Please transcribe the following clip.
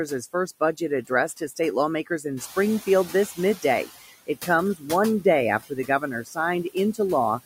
his first budget address to state lawmakers in Springfield this midday. It comes one day after the governor signed into law